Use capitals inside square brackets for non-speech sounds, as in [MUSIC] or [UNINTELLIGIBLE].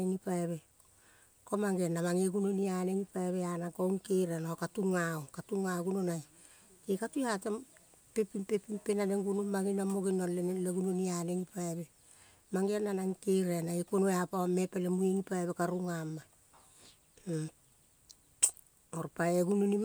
neng ngipaive. ko mang geong na mange gunoni aneng ngipaive anang kong ngi keriai nang ka tunga ong. Ka tunga gunonai. Te ka tuia te pe pimpe, pimpe naneng guono ma geniong mo geniong leneng le gunoni aneng ngi paive. Mang geong na nang ngi keriai mae kuono a pame peleng munge ngi paive ka rungama [UNINTELLIGIBLE] [NOISE] oro pae gunoni